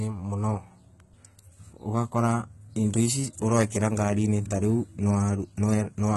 muno ugakka indo icii urekera ngariri tauru niwarewa